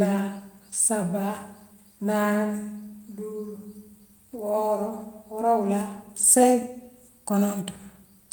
fula saba naani luulu wooro woorowula seŋ kononto